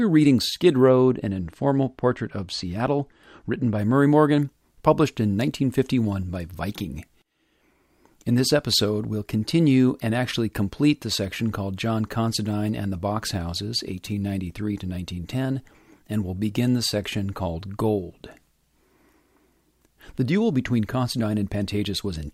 We're reading Skid Road, an informal portrait of Seattle, written by Murray Morgan, published in 1951 by Viking. In this episode, we'll continue and actually complete the section called John Considine and the Box Houses, 1893 to 1910, and we'll begin the section called Gold. The duel between Considine and Pantages was